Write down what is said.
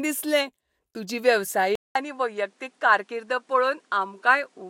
दिसलें. तुजी वेवसायीक आनी वैयक्तीक कारकीर्द पळोवन आमकांय